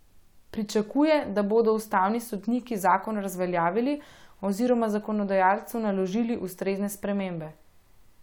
Pričakuje, da bodo ustavni sodniki zakon razveljavili, oziroma zakonodajalcu naložili ustrezne spremembe.